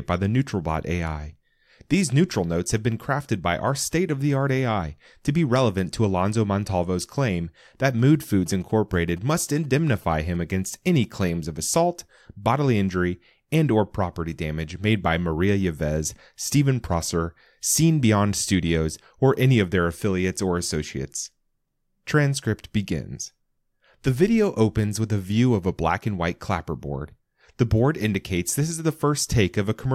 by the NeutralBot AI. These neutral notes have been crafted by our state of the art AI to be relevant to Alonzo Montalvo's claim that Mood Foods Incorporated must indemnify him against any claims of assault, bodily injury, and or property damage made by Maria Yavez, Stephen Prosser, Scene Beyond Studios, or any of their affiliates or associates. Transcript begins. The video opens with a view of a black and white clapperboard. The board indicates this is the first take of a